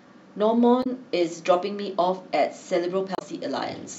Normand is dropping me off at Cerebral Palsy Alliance